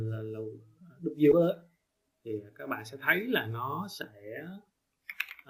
là, là WSOS server thì các bạn sẽ thấy là nó sẽ